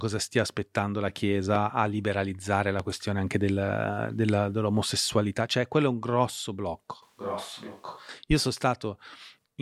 cosa stia aspettando la Chiesa a liberalizzare la questione anche del, della, dell'omosessualità, cioè quello è un grosso blocco, grosso blocco. Io sono stato in